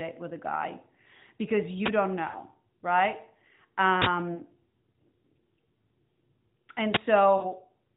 date with a guy because you don't know, right? Um, and so,